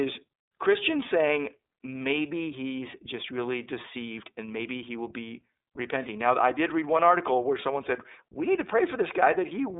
is Christians saying maybe he's just really deceived and maybe he will be repenting. Now, I did read one article where someone said, we need to pray for this guy that he